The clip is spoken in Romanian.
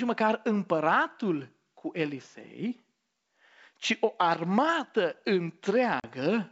măcar împăratul cu Elisei, ci o armată întreagă